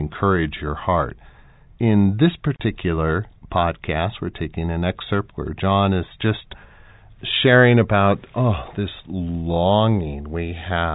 encourage your heart. In this particular podcast, we're taking an excerpt where John is just sharing about oh this longing we have